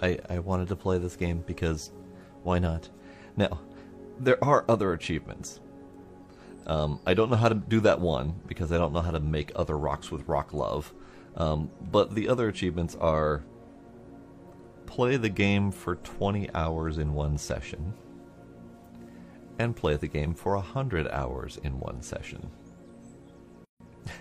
I, I wanted to play this game because why not? Now, there are other achievements. Um, I don't know how to do that one because I don't know how to make other rocks with rock love. Um, but the other achievements are play the game for 20 hours in one session and play the game for 100 hours in one session.